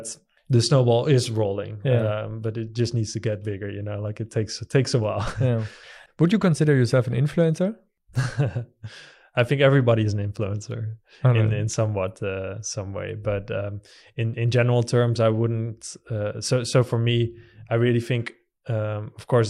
the snowball is rolling yeah. um, but it just needs to get bigger you know like it takes it takes a while yeah Would you consider yourself an influencer? I think everybody is an influencer in, in somewhat uh, some way, but um, in in general terms, I wouldn't. Uh, so so for me, I really think, um, of course,